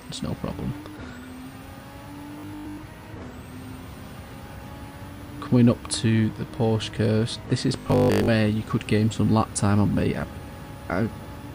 it's no problem. Coming up to the Porsche curves, this is probably where you could gain some lap time on me. I, I,